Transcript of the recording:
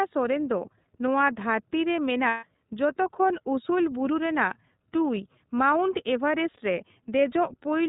ᱥᱚᱨᱮᱱ ᱫᱚ ᱱᱚᱣᱟ ᱫᱷᱟᱹᱨᱛᱤ ᱨᱮ ᱢᱮᱱᱟᱜ ᱡᱚᱛᱚ ᱠᱷᱚᱱ ᱩᱥᱩᱞ ᱵᱩᱨᱩ ᱨᱮᱱᱟᱜ ᱴᱩᱭ ᱢᱟᱣᱩᱱᱴ ᱮᱵᱷᱨᱮᱥᱴ ᱨᱮ ᱫᱮᱡᱚᱜ ᱯᱩᱭᱞᱩ